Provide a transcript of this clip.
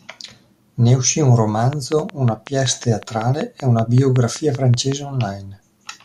Ne usci un romanzo, una piece teatrale e una biografia francese on-line.